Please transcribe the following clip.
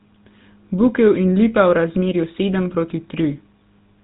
Bukev in lipa v razmerju sedem proti tri.